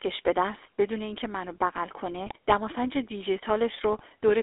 به دست بدون اینکه منو بغل کنه دماسنج دیجیتالش رو دور